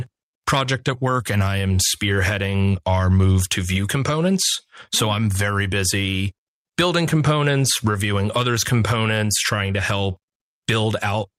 project at work, and I am spearheading our move to view components. So, hmm. I'm very busy building components, reviewing others' components, trying to help build out